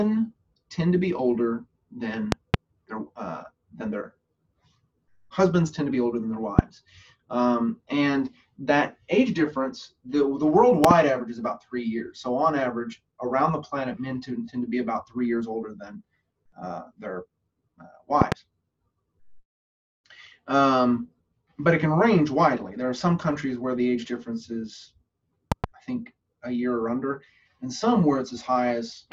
tend to be older than their uh, than their husbands tend to be older than their wives, um, and that age difference, the the worldwide average is about three years. So on average, around the planet, men tend, tend to be about three years older than uh, their uh, wives. Um, but it can range widely. There are some countries where the age difference is, I think, a year or under and some where it's as high as